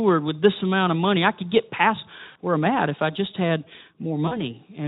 with this amount of money. I could get past where I'm at if I just had more money. And